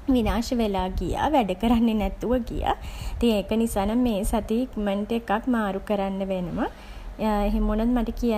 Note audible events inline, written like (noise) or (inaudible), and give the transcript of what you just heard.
විනාශ වෙලා ගියා (hesitation) වැඩ කරන්නෙ (laughs) නැතුව ගියා. ඉතින් ඒක නිසා නම් (hesitation) මේ සතියෙ ඉක්මනට එකක් මාරු කරන්ඩ වෙනවා. එහෙම වුණොත් නම් මට කියන්න